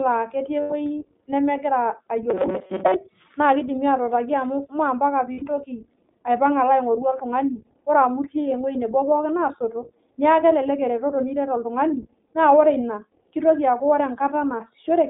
laa ketii ewuei nemegira ayiolou esidai naakeidimi atuutaki amu moompaka piintoki aipang' alo aing'oru oltung'ani, ore amu itii ewuei nebo pookin asoto, neaku elelek eretoto niret oltung'ani. Naa ore ina, keitoki aaku ore enkata naasishoreki